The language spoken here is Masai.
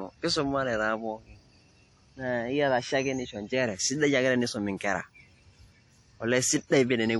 kisumate taa pookin, naa ekiata shakenisho nchere sidai ake tenisumi nkera. olee sidai pii tenepuo